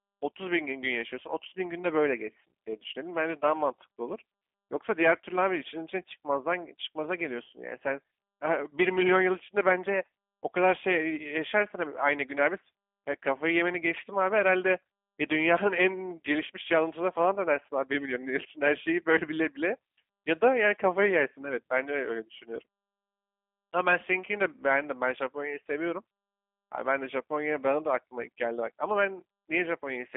30 bin gün yaşıyorsun. 30 bin günde böyle geçsin diye düşünelim. Bence daha mantıklı olur. Yoksa diğer türlü abi işin içine çıkmazdan çıkmaza geliyorsun yani. Sen e, bir milyon yıl içinde bence o kadar şey yaşarsan abi aynı gün abi s- kafayı yemeni geçtim abi herhalde ya dünyanın en gelişmiş canlısına falan dönersin abi bir milyon yıl için her şeyi böyle bile bile. Ya da yani kafayı yersin evet ben de öyle düşünüyorum. Ama ben seninkini de beğendim. Ben Japonya'yı seviyorum. Abi ben de Japonya bana da aklıma ilk geldi bak. Ama ben niye Japonya'yı